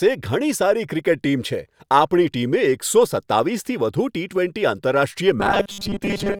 ઘણી સારી cricket team છે. આપણી ટીમે એકસો સત્તાવીસથી વધુ ટી ટ્વેન્ટી આંતરરાષ્ટ્રીય મેચ જીતી છે.